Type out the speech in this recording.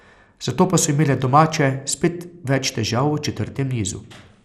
Zato pa so imele domače spet več težav v četrtem nizu.